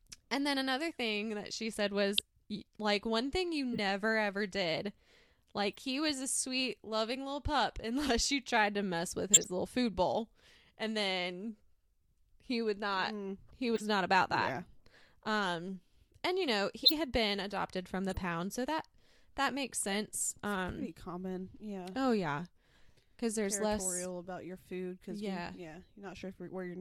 and then another thing that she said was like one thing you never ever did. Like he was a sweet, loving little pup unless you tried to mess with his little food bowl. And then he would not mm. he was not about that. Yeah. Um and you know, he had been adopted from the pound, so that that makes sense. Um it's pretty common. Yeah. Oh yeah because there's less about your food because yeah you, yeah you're not sure where your